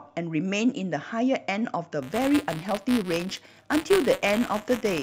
and remained in the higher end of the very unhealthy range until the end of the day